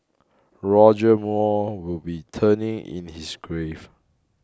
Roger Moore would be turning in his grave